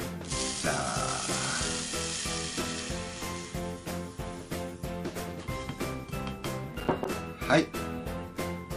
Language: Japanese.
じゃあはい